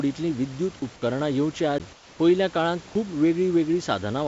कुडींतलीं विद्युत उपकरणां येवच्या आदीं, पयल्या काळांत खूब वेगळीं वेगळीं साधना